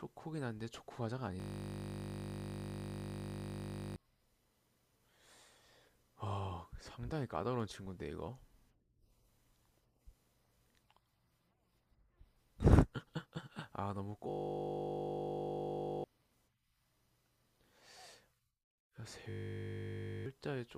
초코긴 한데 초코 과자가 아니다 아 상당히 까다로운 친구인데 이거 아 너무 꼬아서 야, 세 글자에